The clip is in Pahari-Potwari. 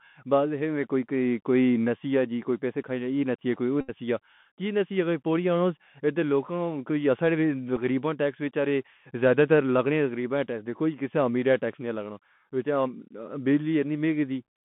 کوئی بعد ہے، نہ کوئی نسےہہ جیہڑا پیسے کھاندا ہووے۔ کوئی نہیں جو نسےہہ کرے تے غریباں توں ٹیکس لے۔ زیادہ تر ٹیکس غریباں توں لیندا ہے، امیراں توں کوئی ٹیکس نہیں لیندا۔ بجلی وی